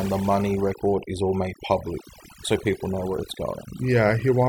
the money record is all made public so people know where it's going. Yeah, he wants